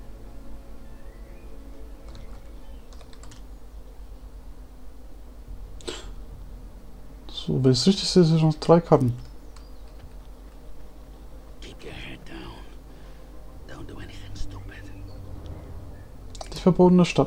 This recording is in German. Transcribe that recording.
Aber richtig, Wichtigste sind noch drei Karten. Die verbotene Stadt.